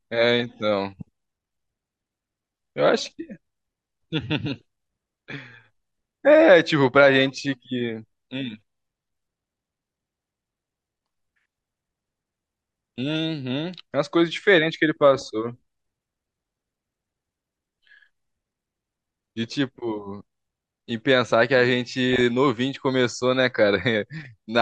É, então. Eu acho que. É, tipo, pra gente que. Hum. Uhum. É umas coisas diferentes que ele passou. De, tipo, e pensar que a gente novinho que começou, né, cara?